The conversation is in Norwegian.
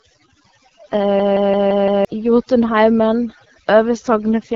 Jotunheimen, over Sognefjellet.